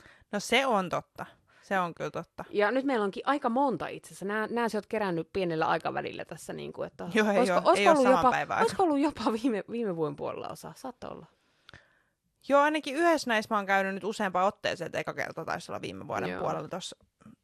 No se on totta se on kyllä totta. Ja nyt meillä onkin aika monta itse asiassa. Nämä, nämä sä oot kerännyt pienellä aikavälillä tässä. Niin kuin, että Joo, ei, olisiko, ole, olisiko ei ollut jopa, Olisiko ollut jopa viime, viime vuoden puolella osa? Saattaa olla. Joo, ainakin yhdessä näissä mä oon käynyt nyt useampaan otteeseen, että eka kerta taisi olla viime vuoden Joo. puolella tuossa